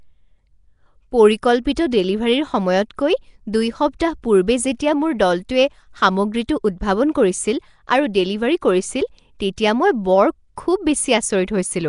পৰিকল্পিত ডেলিভাৰীৰ সময়তকৈ দুই সপ্তাহ পূৰ্বে যেতিয়া মোৰ দলটোৱে সামগ্ৰীটো উদ্ভাৱন কৰিছিল আৰু ডেলিভাৰী কৰিছিল তেতিয়া মই বৰ খুব বেছি আচৰিত হৈছিলোঁ।